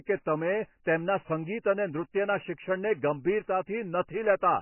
કે તમે તેમના સંગીત અને નૃત્યના શિક્ષણને ગંભીરતાથી નથી લેતા.